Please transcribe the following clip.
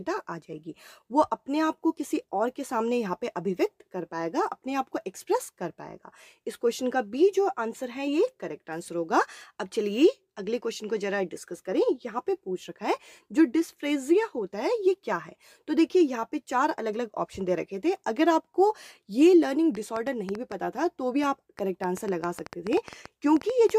आ जाएगी वो अपने आप को किसी और के सामने यहाँ पे अभिव्यक्त कर पाएगा अपने आप को एक्सप्रेस कर पाएगा इस क्वेश्चन का बी जो आंसर है ये करेक्ट आंसर होगा अब चलिए अगले क्वेश्चन को जरा डिस्कस करें यहाँ पे पूछ रखा है जो डिस्फ्रेजिया होता है ये क्या है तो देखिए यहाँ पे चार अलग अलग ऑप्शन दे रखे थे अगर आपको ये लर्निंग डिसऑर्डर नहीं भी पता था तो भी आप करेक्ट आंसर लगा सकते थे क्योंकि ये जो